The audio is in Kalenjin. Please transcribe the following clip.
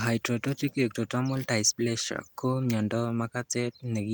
Hypohidrotic ectodermal dysplasia ko miondab makate